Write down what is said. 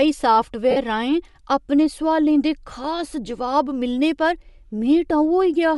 software राहें अपने सोआलें दे खास जवाब मिलने पर में टऊ होई गेआ